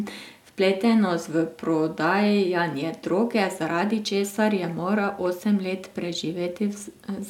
vpletenosti v prodajanje droge, zaradi česar je moral osem let preživeti